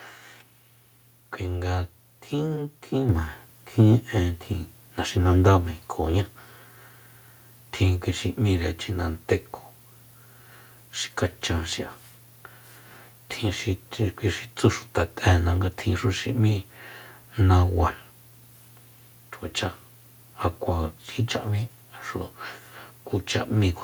kuinga tjin kjinma kjin en tjin naxinanda mejicoñá tjin xi m'íre chinanteko xikjachan xi'a tjin xi kui tsú xuta t'éna nga tjinxu xi m'í nahual kuacha akuajicaha m'í a xu kucha m'íkua